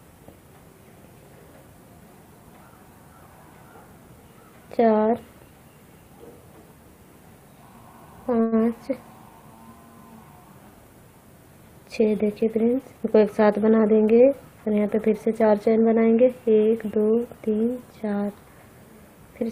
चार पाँच छ देखिए फ्रेंड्स इनको एक साथ बना देंगे और यहाँ पे फिर से चार चैन बनाएंगे एक दो तीन चार फिर